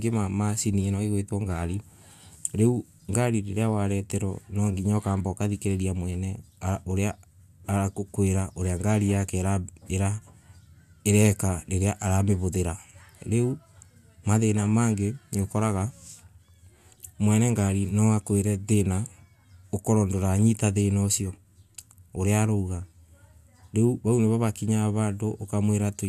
ma macini inoigwitwo ngari, riu ngari riria wareterwo nanginya ukamba ukathikarariamwene aoria arakawira uria ngari yake ira irekara riria aramivothira riu mathana mangay niukoraga, mwene ngari nwa a kwire thana ukorwe ndoanyita thiina ucio uria arouga, riu vau nirivakinya vando ukamwira